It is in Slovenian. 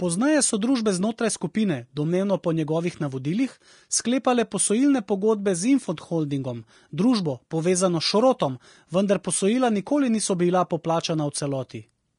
Pozneje so družbe znotraj skupine, domnevno po njegovih navodilih, sklepale posojilne pogodbe z Infond Holdingom, družbo, povezano s Šrotom, vendar posojila nikoli niso bila poplačana v celoti.